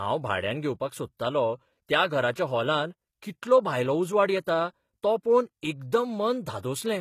हांव भाड्यान घेवपाक सोदतालो त्या घराच्या हॉलांत कितलो भायलो उजवाड येता तो पळोवन एकदम मन धादोसलें.